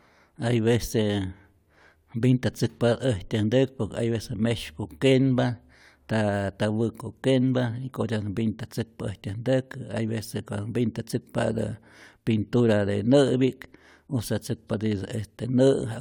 hay vece mpintatzäkpatä äjtyä ntäk por que hay vece mesyku kenpa, nta nta wäko kenpa, jikotyät mpintatzäkpa äjtyät ntäk, hay vece cuando mpintatzäkpatä pintura de nä'pi'k, usatzäkpatä yä este nä'